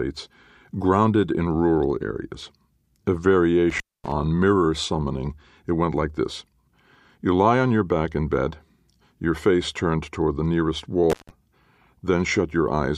States, grounded in rural areas. A variation on mirror summoning, it went like this You lie on your back in bed, your face turned toward the nearest wall. Then shut your eyes